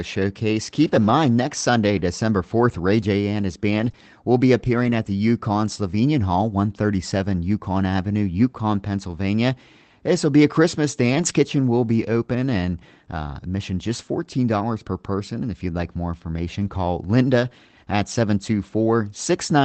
Showcase. Keep in mind, next Sunday, December 4th, Ray J and his band will be appearing at the Yukon Slovenian Hall, 137 Yukon Avenue, Yukon, Pennsylvania. This will be a Christmas dance. Kitchen will be open and uh, admission just $14 per person. And if you'd like more information, call Linda at 724